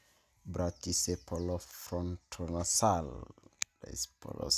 Brachycephalofrontonasal dysplasia?